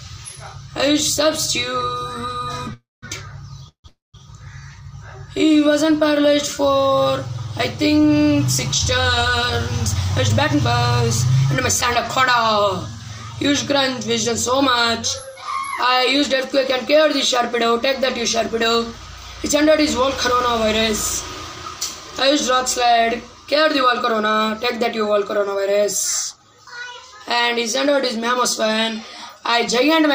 I substitute. He wasn't paralyzed for I think six turns. I the baton pass and my Sandaconda. Huge crunch vision so much. I used earthquake and clear the sharpedo. Take that you sharpedo. It's under his whole coronavirus. I used rock slide. Care the Volcarona, take that you world coronavirus. And he sent out his mammoth is I giant my